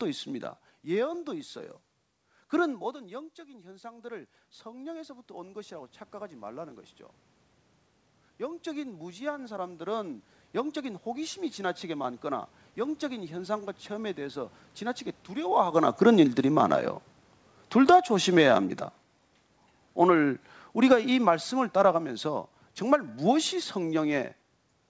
있습니다. 예언도 있어요. 그런 모든 영적인 현상들을 성령에서부터 온 것이라고 착각하지 말라는 것이죠. 영적인 무지한 사람들은 영적인 호기심이 지나치게 많거나 영적인 현상과 체험에 대해서 지나치게 두려워하거나 그런 일들이 많아요. 둘 다 조심해야 합니다. 오늘 우리가 이 말씀을 따라가면서 정말 무엇이 성령의